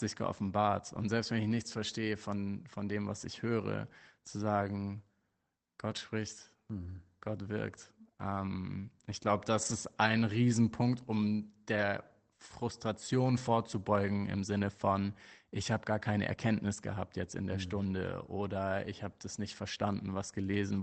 sich geoffenbart. Und selbst wenn ich nichts verstehe von, von dem, was ich höre, zu sagen, Gott spricht, mhm. Gott wirkt. Ähm, ich glaube, das ist ein Riesenpunkt, um der Frustration vorzubeugen im Sinne von, ich habe gar keine Erkenntnis gehabt jetzt in der mhm. Stunde oder ich habe das nicht verstanden, was gelesen